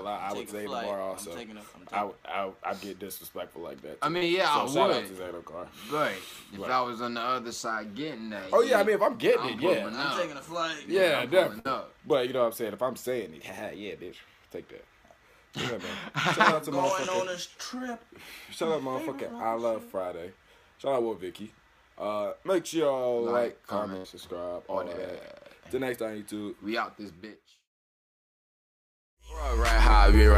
I would say the bar also. I'm a, I'm I, would, get disrespectful like that. Too. I mean, yeah, so I would. Out to Car. Right. If I was on the other side getting that. Oh yeah, I mean, if I'm getting I'm it, yeah. Up. I'm taking a flight. Yeah, definitely. But you know what I'm saying? If I'm saying it, yeah, bitch, take that. Yeah, man. Shout out to going on this trip. Shout out, motherfucker. I love Friday. Shout out with Vicky. Uh, make sure y'all like, like, comment, subscribe, all, all that. that. The next you do, We out this bitch. Right high, we run